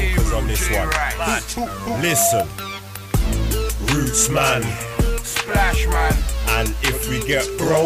bonkers on this one. Listen, roots, man. Splash, man. And if we get broke,